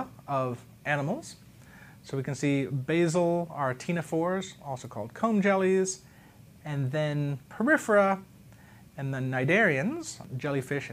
of animals. So we can see basal artenophores, also called comb jellies, and then porifera, and then cnidarians, jellyfish,